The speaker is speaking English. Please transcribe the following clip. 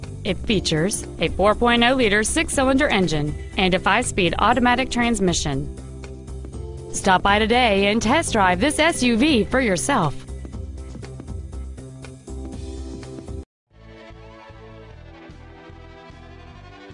It features a 4.0-liter six-cylinder engine and a five-speed automatic transmission. Stop by today and test drive this SUV for yourself.